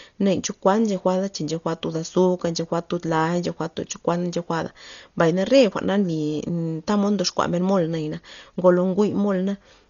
na len chokuan nche jwa'da cha jwa'd tud azuka ncha jwa'd la'y ncha jwa'd chokuan nly jwa'da mbay na re jwa'n ya nly tamod ndyoxkuamen mol nayana, ngolo nguy mol'na